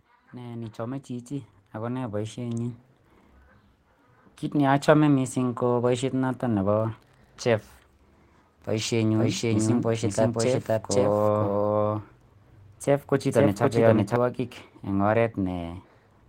Nee nechome chichi ak konee boishoni, kiit neochome mising ko boishet nooton nebo chef, boishenyun mising boishetab chef ko cef ko chito nechobe amitwokik en oreet ne